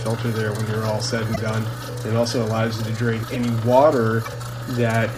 filter there when you're all said and done. It also allows you to drain any water that